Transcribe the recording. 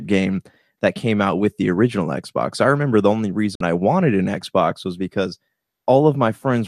game that came out with the original Xbox. I remember the only reason I wanted an Xbox was because all of my friends